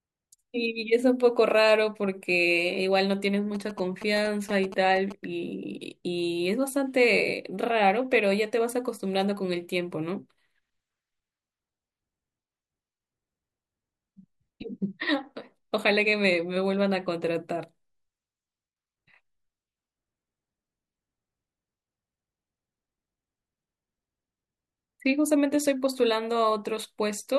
sí, y es un poco raro porque igual no tienes mucha confianza y tal, y, y es bastante raro, pero ya te vas acostumbrando con el tiempo, ¿no? Ojalá que me, me vuelvan a contratar. Sí, justamente estoy postulando a otros puestos